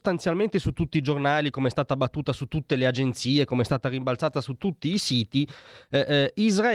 sostanzialmente su tutti i giornali, come è stata battuta su tutte le agenzie, come è stata rimbalzata su tutti i siti, eh, eh, Israele